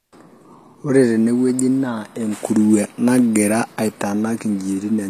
Ore tenewueji na enguruwe nagira aitanaak nkiyootin